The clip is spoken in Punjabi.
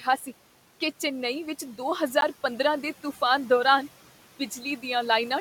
ਰਿਹਾ ਸੀ ਕੀ ਚੇਨੱਈ ਵਿੱਚ ਦੋ ਹਜ਼ਾਰ ਪੰਦਰਾਂ ਦੇ ਤੂਫਾਨ ਦੌਰਾਨ ਬਿਜਲੀ ਦੀਆਂ ਲਾਈਨਾਂ